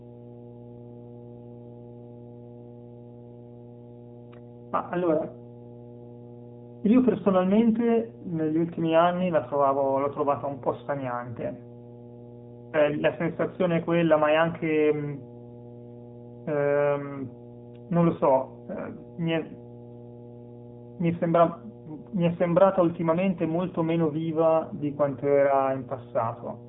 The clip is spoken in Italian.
Ma allora, io personalmente negli ultimi anni la trovavo, l'ho trovata un po' stagnante. Eh, la sensazione è quella, ma è anche, mh, ehm, non lo so, eh, mi è- Mi sembra, mi è sembrata ultimamente molto meno viva di quanto era in passato.